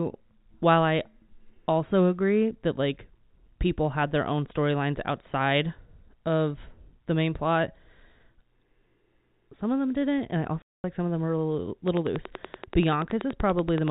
while I also agree that like people had their own storylines outside of the main plot. Some of them didn't, and I also like some of them were a little, little loose. Bianca's is probably the